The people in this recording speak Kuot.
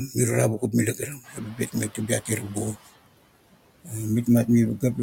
miro tavukup mila kiram laba betmeng tubiat ira buo, mitmat mi pagap